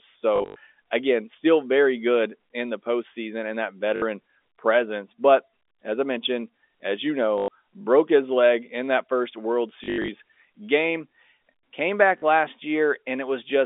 So again, still very good in the postseason and that veteran presence. But as I mentioned, as you know, broke his leg in that first World Series game. Came back last year and it was just